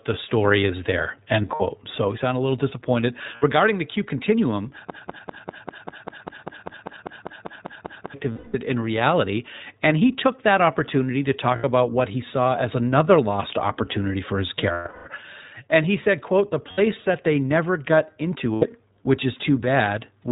the story is there, end quote. So he sounded a little disappointed. Regarding the Q Continuum, a like to visit in reality, and he took that opportunity to talk about what he saw as another lost opportunity for his character. And he said, quote, the place that they never got into it, which is too bad,